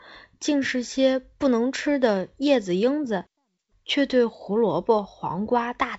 竟是些不能吃的叶子、缨子，却对胡萝卜、黄瓜、大